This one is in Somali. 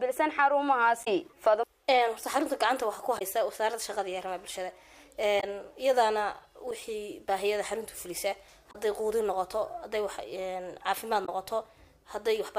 qaabilsan xarumahaasi horta xarunta gacanta waxa ku haysa wasaaradda shaqada iyo arrimaha bulshada iyadaana wixii baahiyada xarunta fulisa hadday quudi noqoto hadday caafimaad noqoto hadday